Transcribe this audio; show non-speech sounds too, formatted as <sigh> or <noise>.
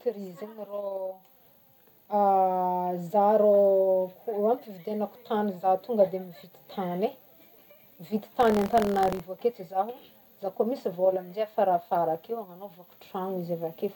loteria zegny rô <hesitation> ah <hesitation> za rô kô ampy hividianako tany za tonga de mividy tany e, mividy tany Antananarivo aketo zaho, za koa misy vola amzae afarafara akeo agnagnaovako tragno izy avake